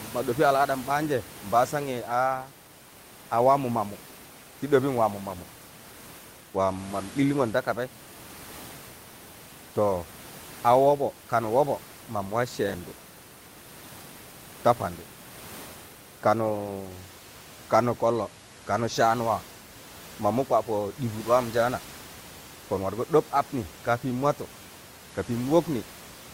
mọ ɗọpi aladam ɓaanjẹ nbasanyiị a waamọ mamụ kị ɗọbịn waamo mamụ waam mam ịllụngọn da kabaị to a wọbọ kanụ wọbọ mam wa sẹẹndụ ta pandị kanụụ kanu kọllọ kanụ saan waa mamụ kwapọ ɗịbụd waam njaana pọn wargọ ɗọb abnị kaa pịịm watụ ka pịịm wọknị